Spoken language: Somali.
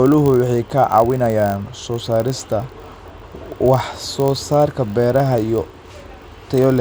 Xooluhu waxay ka caawiyaan soo saarista wax soo saarka beeraha oo tayo